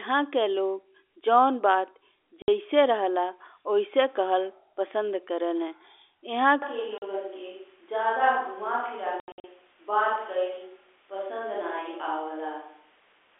इहाँ के लोग जउन बात जइसे रहेला ओइसै कहल पसंद करेलें। इहाँ के लोगन के ज्यादा घुमा फिरा के बात कइल पसंद नइखे आवला।